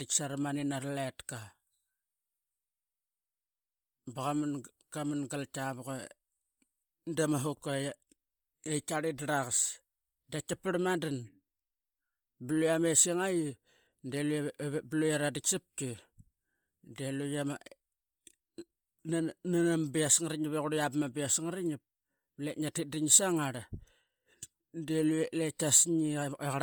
saramani nara laitka baqa mam gilka vuk dama hoker ee qatari daraqas dap tiprar madan bluia ama essing devep blu ee raditsipki nana ma bias ngarinap i qureqa bama bias ngarinap. Laip niatit dini sangar deluip lepkiar ngi iqar